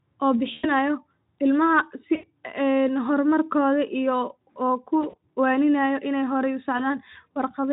oo bixinayo ilmaha si horumarkoda iyo kuwaaninayo inay horey usocdan, warqada